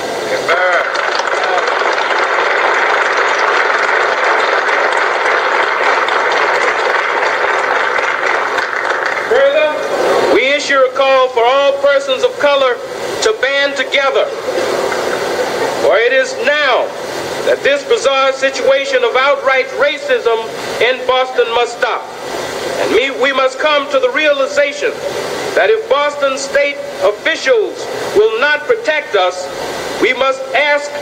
we issue a call for all persons of color to band together. For it is now that this bizarre situation of outright racism in Boston must stop. And me, we must come to the realization that if Boston state officials will not protect us, we must ask